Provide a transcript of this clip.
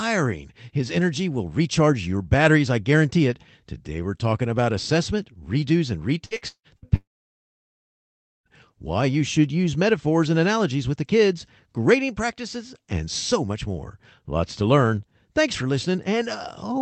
His energy will recharge your batteries, I guarantee it. Today we're talking about assessment, redos and retakes, the why you should use metaphors and analogies with the kids, grading practices, and so much more. Lots to learn. Thanks for listening, and uh, oh,